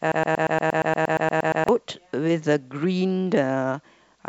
float with the green the